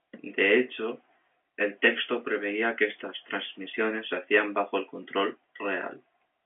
De hecho, el texto preveía que estas trasmisiones se hicieran bajo el control real.